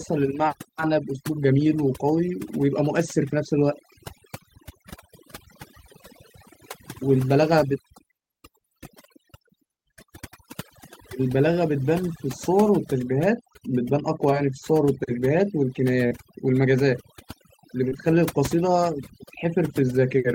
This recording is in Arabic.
توصل المعنى بأسلوب جميل وقوي ويبقى مؤثر في نفس الوقت والبلاغة البلاغة بتبان في الصور والتشبيهات بتبان أقوى يعني في الصور والتشبيهات والكنايات والمجازات اللي بتخلي القصيدة تتحفر في الذاكرة